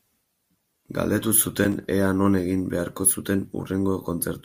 Galdetu zuten ea non egin beharko zuten hurrengo